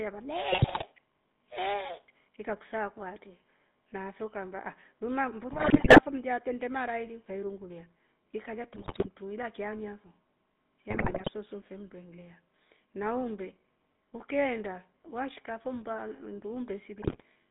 ira mee! Mee! Ikakusaakua aarti naaafe uka amba ah ni ma mburu ah amelya fo tendre mara aili ukairungulia ikalya tung! Tung! Ilakiamia fo yamanya soosu fe mmndu anjali, na umbe ukeenda washika fo mmba nndu umbe sili